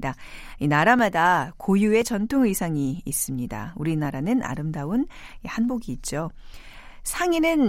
이 나라마다 고유의 전통 의상이 있습니다. 우리나라는 아름다운 한복이 있죠. 상의는